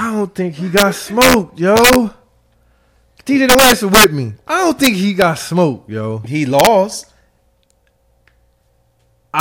I don't think he got smoked, yo. TJ, don't answer with me. I don't think he got smoked, yo. He lost.